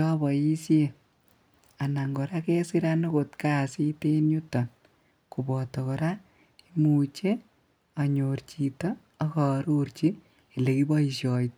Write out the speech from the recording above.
choboisien anan koraa kesiran okot kasit en yuton koboto koraa imuche anyor chito ak oororji olekiboisiotoi